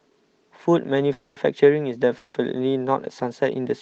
food manufacturing is definitely not a sunset industry